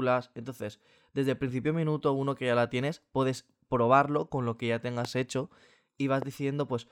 Entonces, desde el principio minuto uno que ya la tienes, puedes probarlo con lo que ya tengas hecho y vas diciendo, pues,